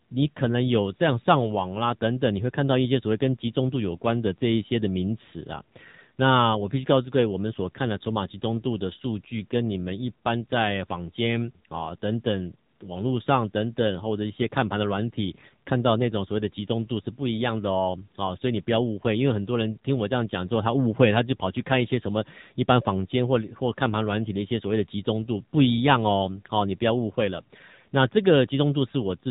你可能有这样上网啦等等，你会看到一些所谓跟集中度有关的这一些的名词啊。那我必须告诉各位，我们所看的筹码集中度的数据，跟你们一般在坊间啊等等。网络上等等，或者一些看盘的软体，看到那种所谓的集中度是不一样的哦，哦，所以你不要误会，因为很多人听我这样讲之后，他误会，他就跑去看一些什么一般坊间或或看盘软体的一些所谓的集中度不一样哦，哦，你不要误会了。那这个集中度是我自